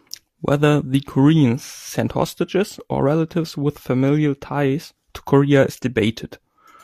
Whether the Koreans sent hostages or relatives with familial ties to Korea is debated.